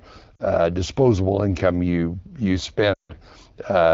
uh, disposable income you you spend, uh,